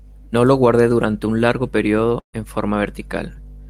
No lo guarde durante un largo período en forma vertical,